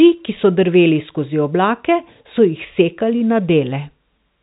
ki so drveli skozi oblake, so jih sekali na dele.